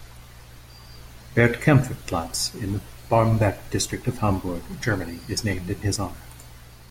Bert-Kaempfert-Platz, in the Barmbek district of Hamburg, Germany, is named in his honour.